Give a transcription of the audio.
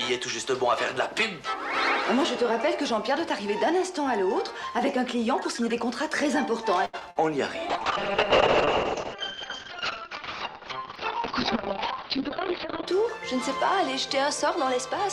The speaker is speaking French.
habillé, tout juste bon à faire de la pub. Maman, je te rappelle que Jean-Pierre doit arriver d'un instant à l'autre avec un client pour signer des contrats très importants. On y arrive. Écoute, maman, tu ne peux pas aller faire un tour Je ne sais pas, aller jeter un sort dans l'espace,